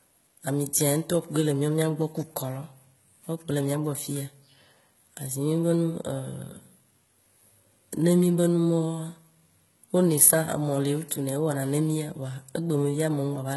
amidzĩ ŋtɔ kpoe le miɔ mìa gbɔ ku kɔlɔ woawo kpoe le mìagbɔ fiya. Woawo kpoe le mìagbɔ fiya. Azimi be nu nemi be numɔwo wonɔe sã, emɔ li wotunɛ wowɔna nemi ya voa egbe me fia emɔ ŋgba va